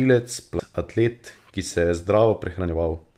atlet, ki se je zdravo prehranjeval.